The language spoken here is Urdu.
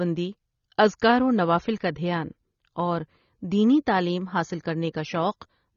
پابندی، اذکار و نوافل کا دھیان اور دینی تعلیم حاصل کرنے کا شوق